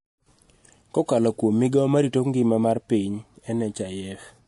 Kokalo kuom migao ma rito ngima mar piny (NHIF).